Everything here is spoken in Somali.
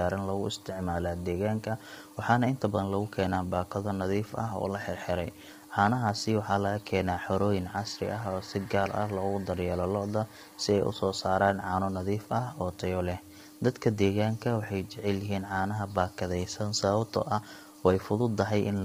ballaaran loogu isticmaalaa deegaanka, waxaana inta badan lagu keenaa baakado nadiif ah oo la xirxiray. Caanahaasi waxaa laga keenaa xerooyin casri ah oo si gaar ah loogu daryeelo lo’da si ay u soo saaraan caano nadiif ah oo tayo leh. Dadka deegaanka waxay jecel yihiin caanaha baakadaysan sababtoo ah way fududahay in